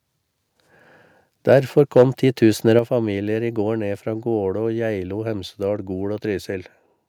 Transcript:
Derfor kom titusener av familier i går ned fra Gålå, Geilo, Hemsedal, Gol og Trysil.™